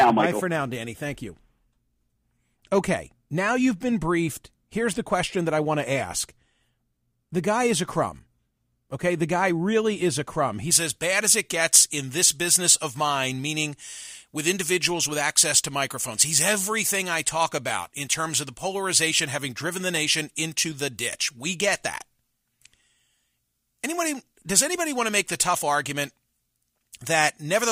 now, Michael. Bye for now, Danny. Thank you. Okay, now you've been briefed. Here's the question that I want to ask. The guy is a crumb. Okay, the guy really is a crumb. He's as bad as it gets in this business of mine, meaning with individuals with access to microphones. He's everything I talk about in terms of the polarization having driven the nation into the ditch. We get that. Anybody, does anybody want to make the tough argument that